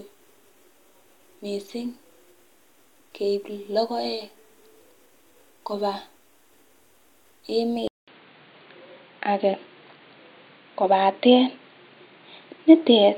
missing keip logoek kobaa emet age kobaten nitet